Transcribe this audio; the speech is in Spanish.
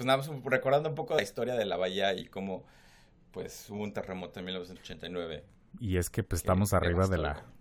nada más recordando un poco de la historia de la bahía y cómo pues hubo un terremoto en 1989. Y es que pues, estamos arriba de la